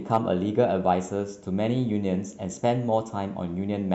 become a legal advisors to many unions and spent more time on union